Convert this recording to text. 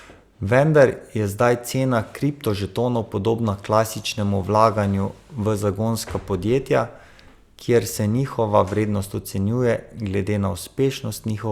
Vendar je zdaj cena kriptožetonov podobna klasičnemu vlaganju v zagonska podjetja, kjer se njihova vrednost ocenjuje, glede na uspešnost